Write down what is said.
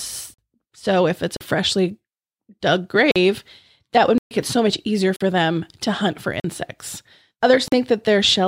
So if it's freshly dug grave, that would make it so much easier for them to hunt for insects. Others think that their shell